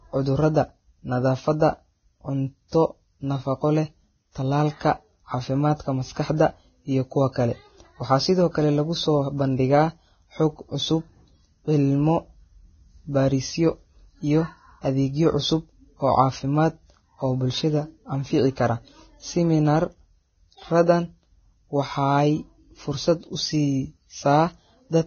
cudurrada, nadaafadda, cunto nafaqo leh, tallaalka, caafimaadka maskaxda iyo kuwa kale. Waxaa sidoo kale lagu soo bandhigaa xog cusub, cilmo-baarisyo, iyo adeegyo cusub oo caafimaad oo bulshada anfici kara. Seminar-radan waxaay fursad u siisaa